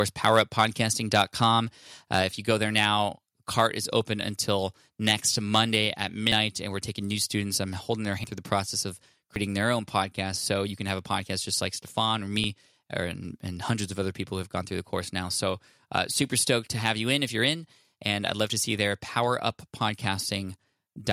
poweruppodcasting.com. Uh, if you go there now, cart is open until next Monday at midnight, and we're taking new students. I'm holding their hand through the process of creating their own podcast. So you can have a podcast just like Stefan or me and, and hundreds of other people who have gone through the course now. So uh, super stoked to have you in if you're in. And I'd love to see you there, poweruppodcasting.com,